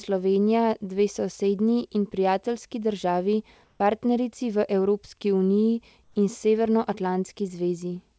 Slovenija dve sosednji in prijateljski državi, partnerici v Evropski uniji in Severnoatlantski zvezi.